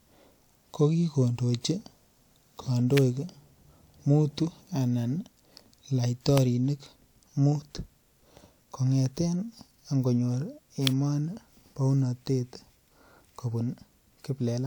ko kikondoji kandoik mutu anan laitorinik muut. Kong'eten ingonyor emani baunatet, kobun kiplelachek